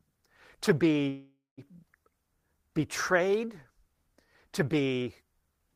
to be betrayed, to be